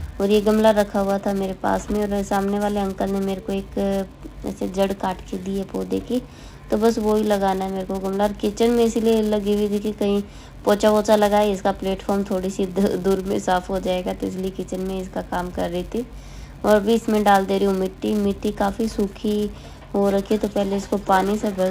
और ये गमला रखा हुआ था मेरे पास में और सामने वाले अंकल ने मेरे को एक ऐसे जड़ काट के दी है पौधे की तो बस वो ही लगाना है मेरे को गमला और किचन में इसीलिए लगी हुई थी कि कहीं पोचा वोचा लगाए इसका प्लेटफॉर्म थोड़ी सी दूर में साफ़ हो जाएगा तो इसलिए किचन में इसका काम कर रही थी और भी इसमें डाल दे रही हूँ मिट्टी मिट्टी काफ़ी सूखी हो रखी है तो पहले इसको पानी से भर